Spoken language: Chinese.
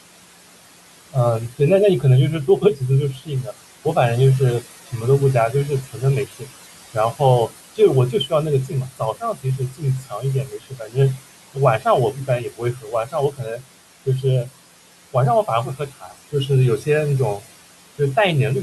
嗯，对，那那你可能就是多喝几次就适应了。我反正就是什么都不加，就是纯的美式。然后就我就需要那个劲嘛。早上其实劲强一点没事，反正晚上我一般也不会喝。晚上我可能就是晚上我反而会喝茶，就是有些那种就是淡一点绿